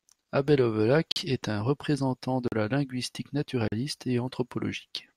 Abel Hovelacque est un représentant de la linguistique naturaliste et anthropologique.